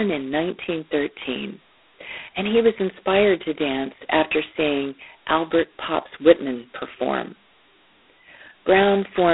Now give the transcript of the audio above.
in 1913, and he was inspired to dance after seeing Albert Pops Whitman perform. Brown formed